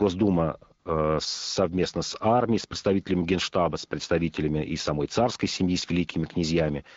Госдума Э, совместно с армией, с представителями Генштаба, с представителями и самой царской семьи, с великими князьями,